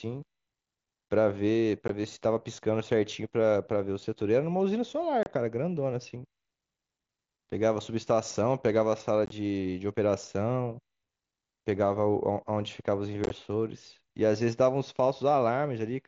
assim, para ver para ver se tava piscando certinho para para ver o setor. E era numa usina solar, cara, grandona, assim. Pegava a subestação, pegava a sala de, de operação, pegava o, onde ficavam os inversores. E às vezes dava uns falsos alarmes ali,